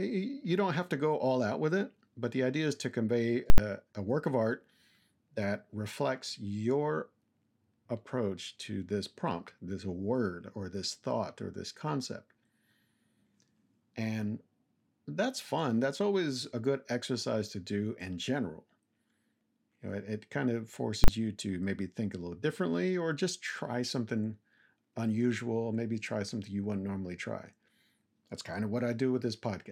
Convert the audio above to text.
you don't have to go all out with it, but the idea is to convey a, a work of art that reflects your approach to this prompt, this word or this thought or this concept. And that's fun. That's always a good exercise to do in general you know, it, it kind of forces you to maybe think a little differently or just try something unusual, maybe try something you wouldn't normally try. That's kind of what I do with this podcast.